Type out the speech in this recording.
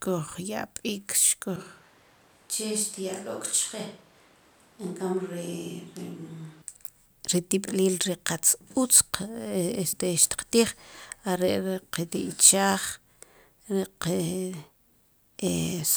xkuj yab'rik xkuj che xtyalok chqe encamb ri ri ri tib'lil ri qatz utz xtiqtij are' ri kinichaaj ri ke e